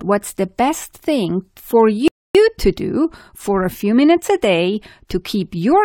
what's the best thing for you to do for a few minutes a day to keep your